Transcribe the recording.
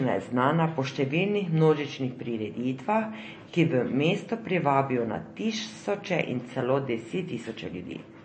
je znana po številnih množičnih prireditvah, ki v mesto privabijo na tisoče in celo desettisoče ljudi.